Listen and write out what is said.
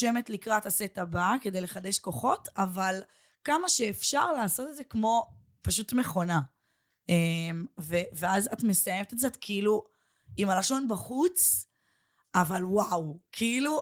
ונושמת לקראת הסט הבא כדי לחדש כוחות, אבל כמה שאפשר לעשות את זה כמו פשוט מכונה. אמ, ו- ואז את מסיימת את זה, את כאילו עם הלשון בחוץ, אבל וואו, כאילו